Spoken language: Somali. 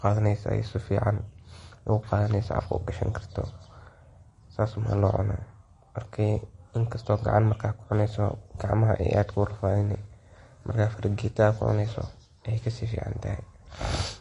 cuno xilliyada munaasabadaha sida dhalashada, aroosyada, ama xafladaha kale. Marka la doonayo in la cuno pastada, waxaa marka hore loo baahan yahay in si nadiif ah loo diyaariyo miiska ama goobta cuntada. Pastada waxaa laga jarayaa googo' yar-yar iyadoo la adeegsanayo mindi nadiif ah, si qof